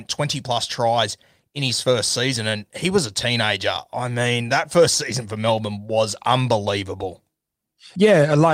20 plus tries in his first season, and he was a teenager. I mean, that first season for Melbourne was unbelievable. Yeah, like